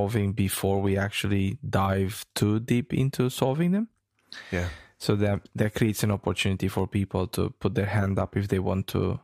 solving before we actually dive too deep into solving them. Yeah. So that that creates an opportunity for people to put their hand up if they want to,